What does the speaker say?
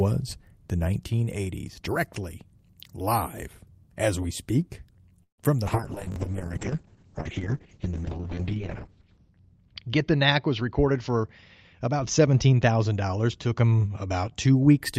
was the 1980s, directly, live, as we speak from the heartland of America, right here in the middle of Indiana. Get the Knack was recorded for about seventeen thousand dollars. Took them about two weeks to